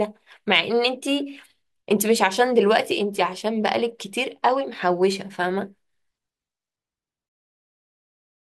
ده مع ان انت انت مش عشان دلوقتي انت عشان بقالك كتير قوي محوشة فاهمة